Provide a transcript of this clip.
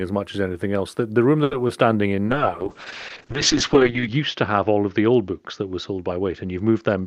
as much as anything else. The, the room that we're standing in now, this is where you used to have all of the old books that were sold by weight, and you've moved them